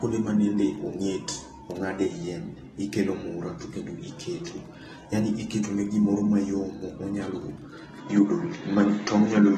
kuonde ma nende ong'et, ong'ade yien, ikelo mura to kendo iketo. Yaani iketo ne gimoro mayom ma onyalo yudo, ma tong' nyalo